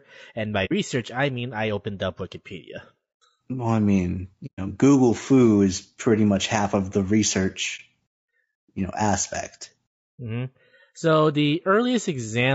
and by research I mean I opened up Wikipedia. Well, I mean, you know, Google Foo is pretty much half of the research you know aspect. Mm-hmm. So the earliest